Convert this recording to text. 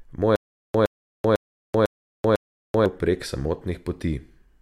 Moje prek samotnih poti.